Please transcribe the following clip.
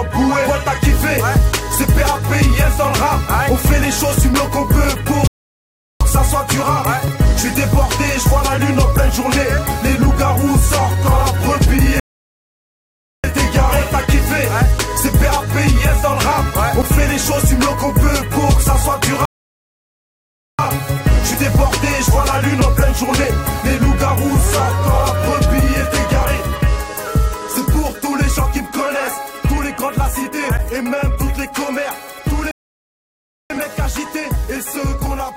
bouée. Ouais, t'as kiffé C'est PAPIS dans le rap. On fait les choses du mieux qu'on peut pour que ça soit durable. Je débordé, j'vois la lune en pleine journée. Les loups-garous sortent quand la brebis est égarée. T'as kiffé C'est PAPIS dans le rap. On fait les choses du mieux qu'on peut pour que ça soit durable. Je débordé, j'vois la lune en pleine journée. Les loups-garous sortent quand la brebis la cité Et même toutes les commères Tous les mecs agités Et ce qu'on a